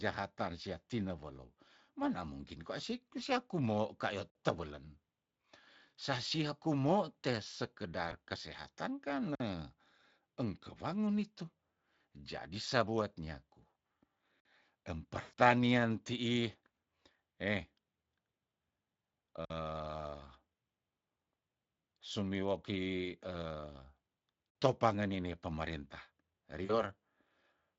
kejahatan sia tinewelew mana mungkin kwa sikku siaku mo kayo toulen sasia kumo tes sekedar kesehatan kan ne engke wangunitu jadi sabuat nyaku empertanian tiih eh sumiwoki topangenine pemerintah rior